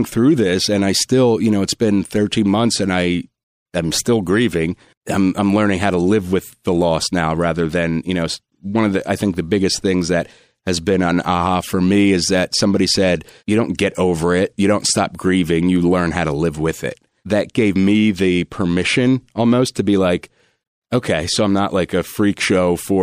through this, and I still, you know, it's been 13 months and I am still grieving I'm I'm learning how to live with the loss now rather than you know one of the I think the biggest things that has been an aha for me is that somebody said you don't get over it, you don't stop grieving, you learn how to live with it. That gave me the permission almost to be like, okay, so I'm not like a freak show